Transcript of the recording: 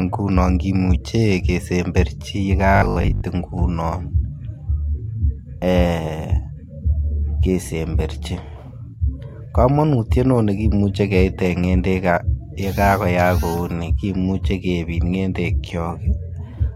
ngunon kimuche kesemberji yee kagoit ngunon eeh kesemberji. Komonutiet ne oo nekimuche keiten ngendek yee kagoyaak kouni kimuche kepit ngendekyok ii